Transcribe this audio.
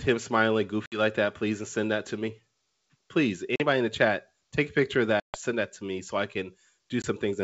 him smiling goofy like that, please, and send that to me. Please, anybody in the chat, take a picture of that, send that to me, so I can do some things